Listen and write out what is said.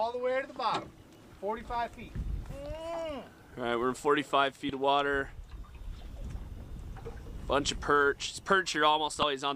the way to the bottom, 45 feet. Mm. All right, we're in 45 feet of water. Bunch of perch. Perch are almost always on